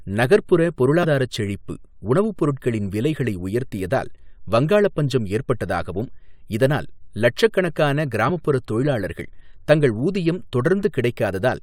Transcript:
நகர்ப்புற பொருளாதார செழிப்பு உணவுப் பொருட்களின் விலைகளை உயர்த்தியதால் வங்காள பஞ்சம் ஏற்பட்டதாகவும், இதனால் லட்சக்கணக்கான கிராமப்புற தொழிலாளர்கள் தங்கள் ஊதியம் தொடர்ந்து கிடைக்காததால்